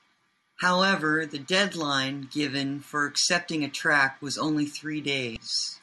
However, the deadline given for accepting a track was only three days.